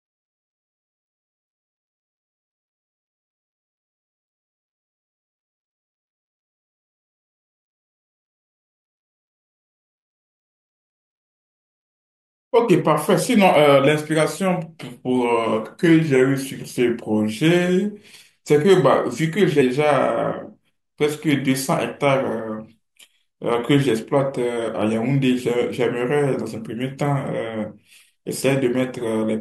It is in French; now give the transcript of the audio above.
Ok, parfait. Sinon, euh, l'inspiration pour, pour, euh, que j'ai eue sur ce projet, c'est que bah, vu que j'ai déjà euh, presque 200 hectares euh, euh, que j'exploite euh, à Yaoundé, j'ai- j'aimerais dans un premier temps euh, essayer de mettre euh, les